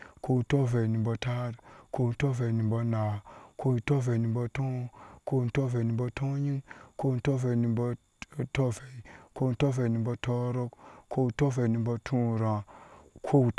tɔɔrɔɔk okou